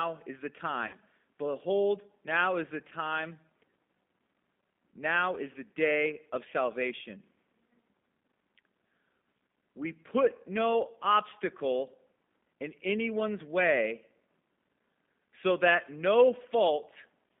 is the time. Behold, now is the time. Now is the day of salvation. We put no obstacle in anyone's way so that no fault